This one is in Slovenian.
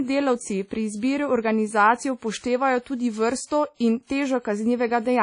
delavci pri izbiri organizacije upoštevajo tudi vrsto in težo kaznivega